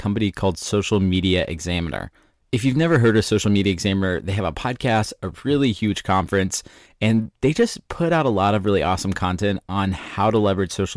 company called Social Media Examiner. If you've never heard of Social Media Examiner, they have a podcast, a really huge conference, and they just put out a lot of really awesome content on how to leverage social